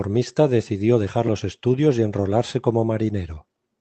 inconformista decidió dejar los estudios y enrolarse como marinero.